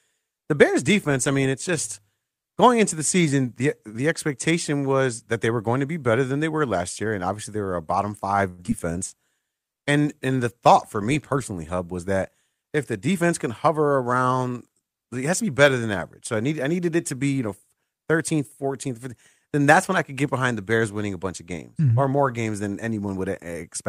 the Bears defense, I mean, it's just going into the season, the the expectation was that they were going to be better than they were last year, and obviously they were a bottom five defense. And and the thought for me personally, Hub, was that if the defense can hover around, it has to be better than average. So I need I needed it to be you know 13th, 14th, 15th. Then that's when I could get behind the Bears winning a bunch of games mm-hmm. or more games than anyone would have expected.